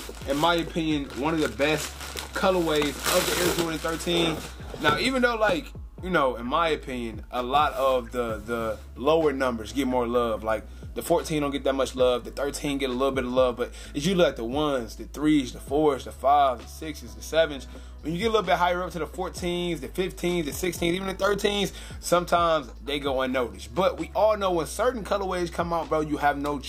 In my opinion, one of the best colorways of the Air Jordan 13. Now, even though like you know, in my opinion, a lot of the the lower numbers get more love. Like the 14 don't get that much love, the 13 get a little bit of love, but if you look at the ones, the threes, the fours, the fives, the sixes, the sevens, when you get a little bit higher up to the 14s, the 15s, the 16s, even the 13s, sometimes they go unnoticed. But we all know when certain colorways come out, bro, you have no